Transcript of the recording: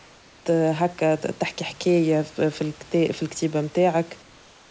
هاكا تحكي حكاية فالكت- فالكتيبة متاعك،